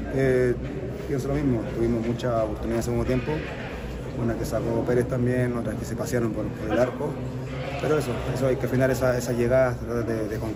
eh, pienso lo mismo, tuvimos mucha oportunidad en el segundo tiempo, una que sacó Pérez también, otra que se pasearon por, el arco. Pero eso, eso hay que afinar esa, esa llegada, tratar de,